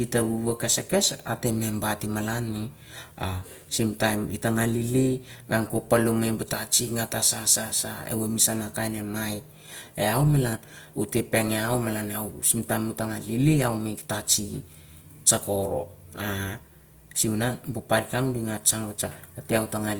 git tah whu, whu cas. seh cas, hate moh bah tik malan. Ah sim time gita gus lili ah gah goh paloh mi tah tsik sha, sha ha, he woh mimissah kain eh mhai, hata pang hiyah malaneh yau, hutu pang ah yau malaneh yau. Tah gas lili tah chi ghi sah chorr roh ah sima nan buh pot garr gha tsang heta tsak teh geh uh